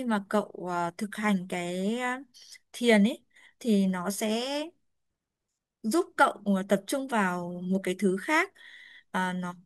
mà cậu à, thực hành cái à, thiền ấy thì nó sẽ giúp cậu à, tập trung vào một cái thứ khác à, nó